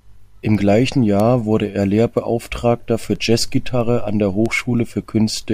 Im gleichen Jahr wurde er Lehrbeauftragter für Jazz-Gitarre an der Hochschule für Künste